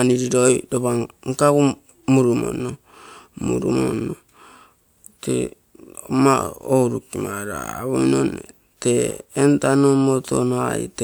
liroi lopa nkagu muru-monno, murumonno tee ama ourukimaro apomino nne tee etano omoto nagai